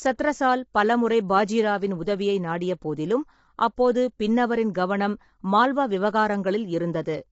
சத்ரசால் பலமுறை பாஜி ராவின் உதவியை நாடிய போதிலும், அப்போது பின்னவரின் கவனம் மால்வா விவகாரங்களில் இருந்தது.